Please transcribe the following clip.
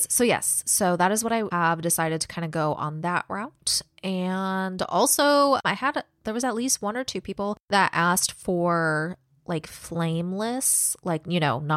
so yes, so that is what I have uh, decided to kind of go on that route. And also, I had, there was at least one or two people that asked for like flameless, like, you know,